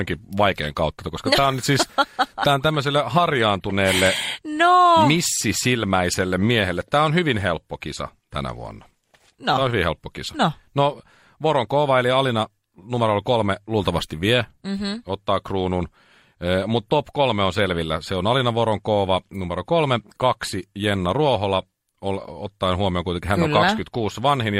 noinkin vaikean kautta, koska no. tämä on nyt siis tää on tämmöiselle harjaantuneelle, no. missisilmäiselle miehelle. Tämä on hyvin helppo kisa tänä vuonna. No. Tämä on hyvin helppo kisa. No. no Voron kova, eli Alina numero kolme luultavasti vie, mm-hmm. ottaa kruunun. Eh, Mutta top kolme on selvillä. Se on Alina kova numero kolme, kaksi Jenna Ruohola, ottaen huomioon kuitenkin, hän Kyllä. on 26 vanhin ja